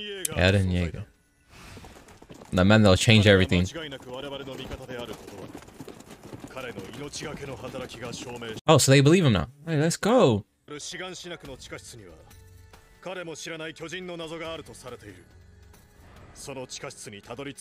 Yeager. That man that'll change everything. Oh, so they believe him now. Hey, let's go. 彼も知らない巨人の謎があるとされているその地下室にたどり着